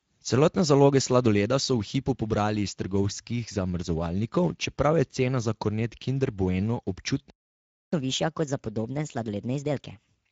Celotne zaloge sladoleda so v hipu pobrali iz trgovskih zamrzovalnikov, čeprav je cena za kornet kinder bueno občutno višja kot za podobne sladoledne izdelke.